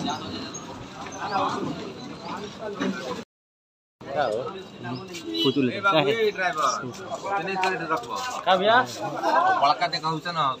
क्या हो कुछ ले ए ड्राइवर इतने से रखो का भैया बड़का देखा हुछ ना